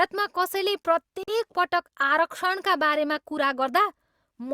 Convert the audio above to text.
भारतमा कसैले प्रत्येक पटक आरक्षणका बारेमा कुरा गर्दा